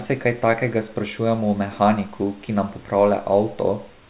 se kaj takega sprašujemo o mehaniku, ki nam popravlja avto?